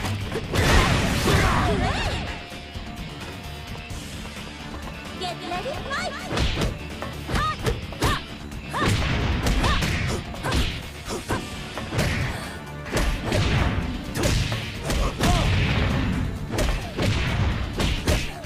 ゲッライ